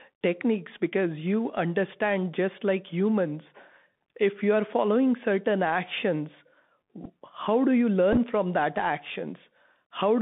techniques because you understand just like humans if you are following certain actions how do you learn from that actions how